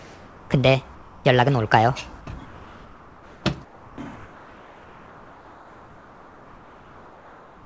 근데 연락은 올까요?